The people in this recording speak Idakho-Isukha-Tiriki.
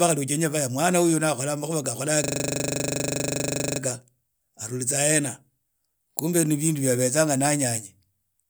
khali ujenya mba mwana uyu ni akhola makhuba kha akhola yakha arulitsa hena khumbe ni binu bya abetsanga ni anayanyi